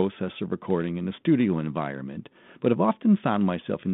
process of recording in a studio environment, but have often found myself